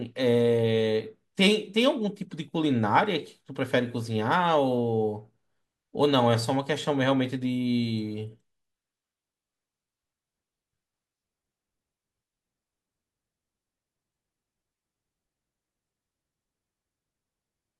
é, tem, tem algum tipo de culinária que tu prefere cozinhar ou, ou não? É só uma questão realmente de.